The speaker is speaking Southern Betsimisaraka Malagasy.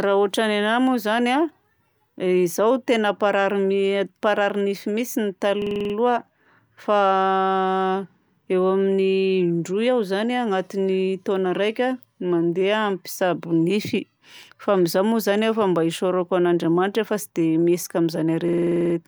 Raha ôtran'ny anahy moa zany a. Izaho tegna mparary ni- mparary nify mihitsiny taloha. Fa eo amin'ny indroa eo zany agnatin'ny taona raika no mandeha amin'ny mpitsabo nify. Fa amin'izao moa zany aho efa mba isaorako an'Andriamanitra fa tsy dia mihetsika amin'izany areti-nify